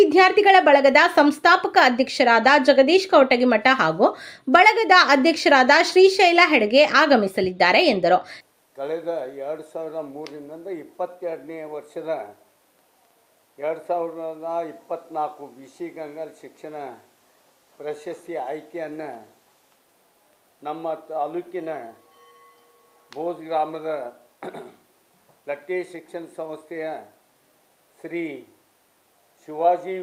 ವಿದ್ಯಾರ್ಥಿಗಳ ಬಳಗದ ಸಂಸ್ಥಾಪಕ ಅಧ್ಯಕ್ಷರಾದ ಜಗದೀಶ್ ಕೌಟಗಿ ಮಠ ಹಾಗೂ ಬಳಗದ ಅಧ್ಯಕ್ಷರಾದ ಶ್ರೀಶೈಲ ಹೆಡ್ಗೆ ಆಗಮಿಸಲಿದ್ದಾರೆ ಎಂದರು ಕಳೆದ ಎರಡು ಸಾವಿರದ ಮೂರರಿಂದ ಇಪ್ಪತ್ತೆರಡನೇ ವರ್ಷದ ಎರಡು ಸಾವಿರದ ಇಪ್ಪತ್ತ್ನಾಲ್ಕು ಬಿ ಸಿ ಗಂಗಲ್ ಶಿಕ್ಷಣ ಪ್ರಶಸ್ತಿ ಆಯ್ಕೆಯನ್ನು ನಮ್ಮ ತಾಲೂಕಿನ ಬೋಧ ಗ್ರಾಮದ ಲಟ್ಟೆ ಶಿಕ್ಷಣ ಸಂಸ್ಥೆಯ ಶ್ರೀ ಶಿವಾಜಿ